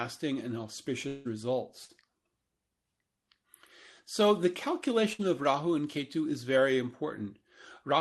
lasting and auspicious results. So, the calculation of Rahu and Ketu is very important.